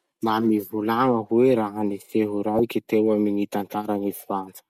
Mba mivolagna hoe raha-niseho raiky teo amy gny tantaran'i Frantsa?